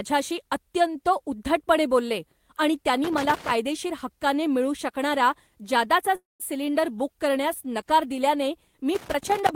माझ्याशी अत्यंत उद्धटपणे बोलले आणि त्यांनी मला कायदेशीर हक्काने मिळू शकणारा जादाचा सिलिंडर बुक करण्यास नकार दिल्याने मी प्रचंड